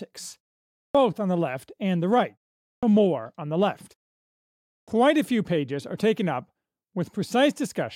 politics, both on the left and the right, though more on the left. Quite a few pages are taken up with precise discussion